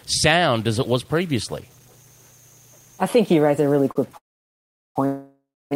sound as it was previously? I think you raise a really good point